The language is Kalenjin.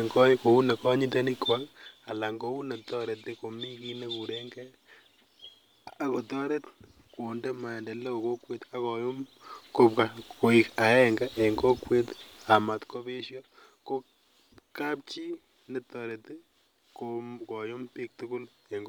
kou negonyitenikwak alan kounetoreti komi kit nekurenge ak kotoret konde maendeleo kokwet ak koyum kobwa koik agenge en kokwet amatkobesio, kapchi netoreto koyum biik tugul en